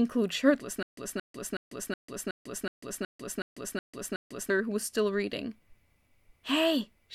include shirtlessness. Mangler, who was still reading. Hey,